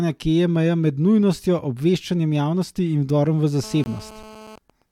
kje je meja med nujnostjo obveščanja javnosti in vdorom v zasebnost?